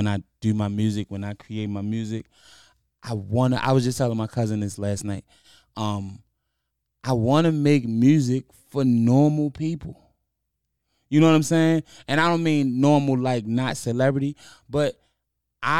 I do my music, when I create my music, I wanna. I was just telling my cousin this last night. Um, I wanna make music for normal people. You know what I'm saying? And I don't mean normal like not celebrity, but I